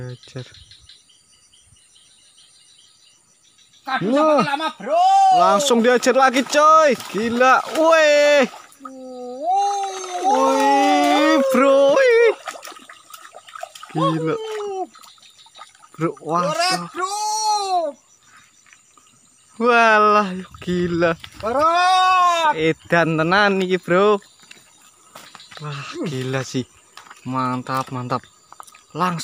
dihajar Wah, bro. Langsung diajar lagi coy Gila Weh Wih bro Gila Bro, wah. Korek, bro. Walah, gila. Korek. Edan tenan iki, Bro. Wah, gila sih. Mantap, mantap.